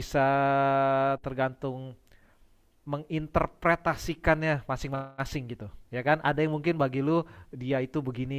bisa tergantung menginterpretasikannya masing-masing gitu. Ya kan? Ada yang mungkin bagi lu dia itu begini,